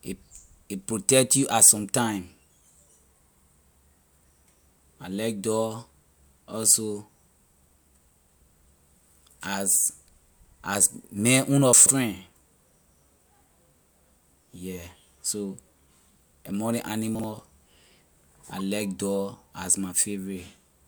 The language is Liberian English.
a a protect you at some time. I like dog also as as man own nor friend yeah so among ley animal I like dog as my favorite